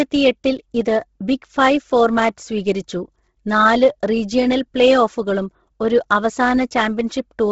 എട്ടിൽ ഇത് big five format സ്വീകരിച്ചു, നാല് റീജിയണൽ പ്ലേഓഫുകളും ഒരു അവസാന ചാമ്പ്യൻഷിപ്പ്